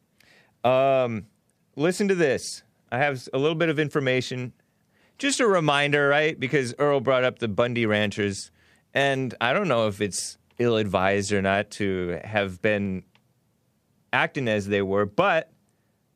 Um, listen to this. I have a little bit of information. Just a reminder, right? Because Earl brought up the Bundy Ranchers. And I don't know if it's ill advised or not to have been acting as they were, but